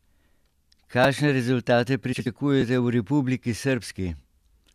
Kakšne rezultate pričakujete v Republiki srbski?